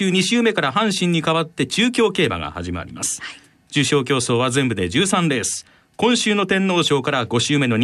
2週目から阪神に代わって中京競馬が始まります、はい、重賞競争は全部で13レース今週の天皇賞から5週目の日